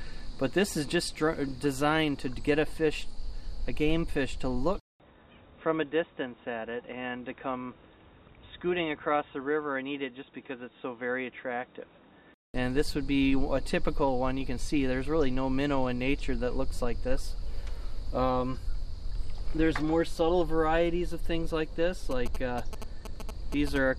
But this is just designed to get a fish, a game fish, to look from a distance at it and to come scooting across the river and eat it just because it's so very attractive. And this would be a typical one you can see. There's really no minnow in nature that looks like this. Um, there's more subtle varieties of things like this, like uh, these are a